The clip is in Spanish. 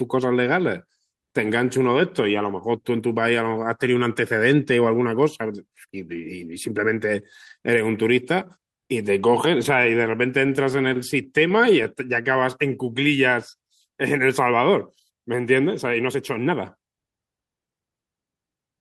tus cosas legales, te engancha uno de estos y a lo mejor tú en tu país a lo- has tenido un antecedente o alguna cosa y, y- y simplemente eres un turista y te cogen, o sea, y de repente entras en el sistema y est- ya acabas en cuclillas en El Salvador, ¿me entiendes? O sea, y no has hecho nada.